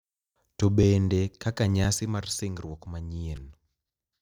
To bende kaka nyasi mar singruok manyien .